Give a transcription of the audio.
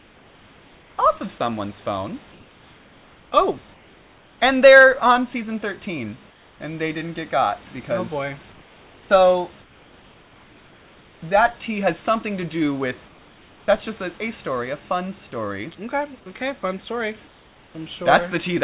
off of someone's phone. Oh. And they're on season 13 and they didn't get got because Oh boy. So that T has something to do with that's just a, a story, a fun story. Okay. Okay, fun story. I'm sure. That's the tea